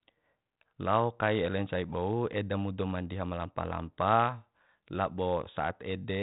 lao kai ele ncai bou edamu dou ma ndiha ma lampa lampa labo sa'at ede